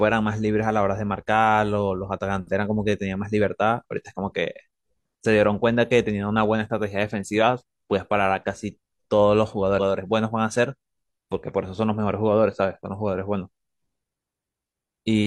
eran más libres a la hora de marcar, lo- los atacantes eran como que tenían más libertad. Ahorita es como que se dieron cuenta que teniendo una buena estrategia defensiva, puedes parar a casi todos los jugadores, jugadores buenos van a hacer, porque por eso son los mejores jugadores, ¿sabes? Son los jugadores buenos.